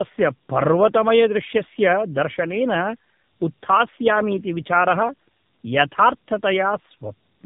पर्वतमयदृश्यस्य दर्शनेन उत्थास्यामीति विचारः यथार्थतया स्वप्नवत्